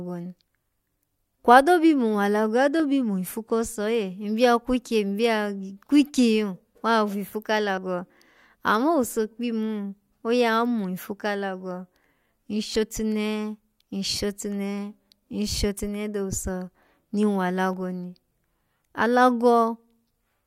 ni kwa da bi mun wa alago lo, abi mun wose oye, nbyi ya kwikye iyun wifu ka alago amma owuso kpinu hin oya amun ifu ka alago nshotunehe nshotunehe, nshotunehe do owuso ni nwwa alago ni alago,